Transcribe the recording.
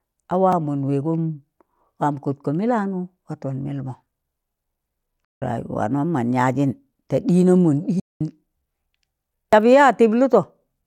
a wam, mon waigom wam kotko millanu waton milmo rayuwanom mon yajin ta ɗinom mọn ɗịzịn sabị ya tịblụtọ